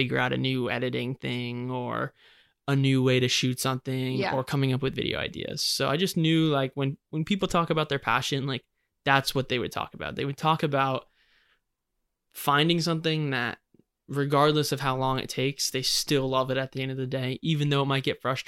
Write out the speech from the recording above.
figure out a new editing thing or a new way to shoot something yeah. or coming up with video ideas. So I just knew like when when people talk about their passion, like that's what they would talk about. They would talk about finding something that regardless of how long it takes, they still love it at the end of the day, even though it might get